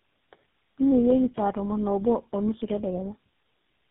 nyeyieki saa tomo oobo oonusu tadekenya